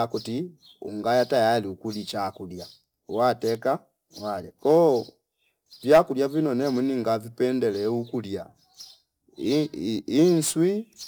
yakoti ungaya tayali ukuli chakulia wateka wale, ko vyakulia vino ne muni nga vipendele ukulia ii- ii- iinswi